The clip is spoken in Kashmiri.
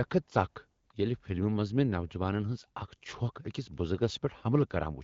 کھژ ژکھ ییٚلہ فلمہ منز مےٚ نوجوانن ہنز اکھ چھوکھ اکس بزرگس پیٹھ حملہ کران وُچھ۔